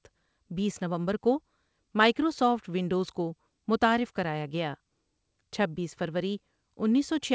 بیس نومبر کو Microsoft Windows کو متعارف کرایا گیا چھبیس فروری انیس سو